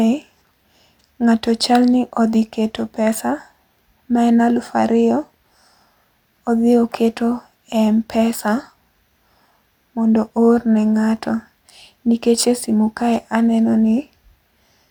ng'ato chal ni odhi keto pesa maen alufu ariyo, odhi oketo e m-pesa mondo oor ne ng'ato nikech e simu kae aneno ni